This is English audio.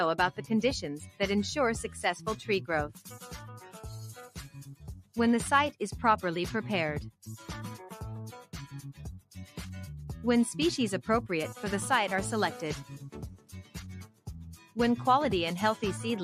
about the conditions that ensure successful tree growth. When the site is properly prepared when species appropriate for the site are selected. When quality and healthy seedlings